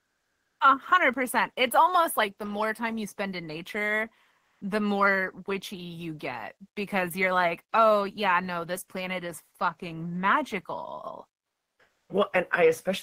A hundred percent. It's almost like the more time you spend in nature, the more witchy you get because you're like, oh yeah, no, this planet is fucking magical. Well, and I especially